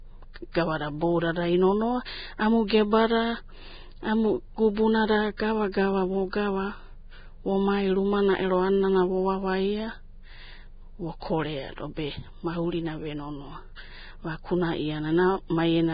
gavada ibaidada nonoa, amu gebada amu gubunada, gava gava vogava, vomai rumana ero aninana vova'vaia vokoreado be maurina venonoa, vakura mai ena